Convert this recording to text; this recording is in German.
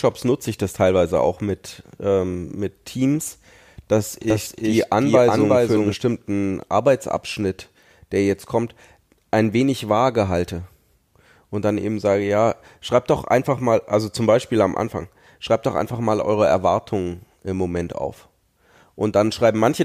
nutze ich das teilweise auch mit, ähm, mit Teams, dass ich die Anweisungen für einen bestimmten Arbeitsabschnitt, der jetzt kommt, ein wenig vage halte. Und dann eben sage, ja, schreibt doch einfach mal, also zum Beispiel am Anfang, schreibt doch einfach mal eure Erwartungen im Moment auf. Und dann schreiben manche